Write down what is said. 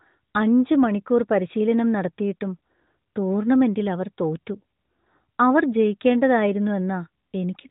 അഞ്ച് മണിക്കൂർ പരിശീലനം നടത്തിയിട്ടും ടൂർണമെന്‍റിൽ അവർ തോറ്റു. അവർ ജയിക്കേണ്ടതായിരുന്നു എന്നാ എനിക്ക്